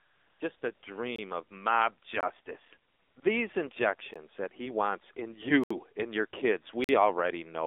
just a dream of mob justice. These injections that he wants in you, in your kids, we already know